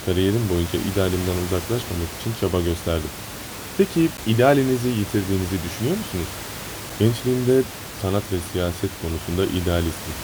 kariyerim boyunca idealimden uzaklaşmamak için çaba gösterdim. Peki idealinizi yitirdiğinizi düşünüyor musunuz? Gençliğimde sanat ve siyaset konusunda idealistim.